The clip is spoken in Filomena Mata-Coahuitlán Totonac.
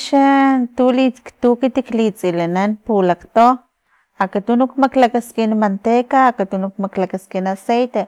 xa tul ek- ekiti li tsilinan pulakto akatun maklakaskin manteca, akatun maklakaskin acaite,